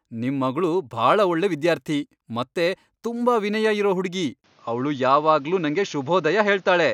ನಿಮ್ ಮಗ್ಳು ಭಾಳ ಒಳ್ಳೆ ವಿದ್ಯಾರ್ಥಿ ಮತ್ತೆ ತುಂಬಾ ವಿನಯ ಇರೋ ಹುಡ್ಗಿ. ಅವ್ಳು ಯಾವಾಗ್ಲೂ ನಂಗೆ ಶುಭೋದಯ ಹೇಳ್ತಾಳೆ.